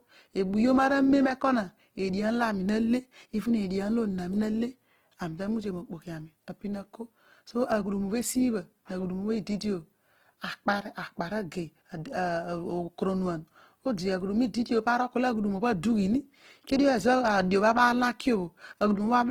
amem obho naki obho aghudum to moobeebh, mobeebh,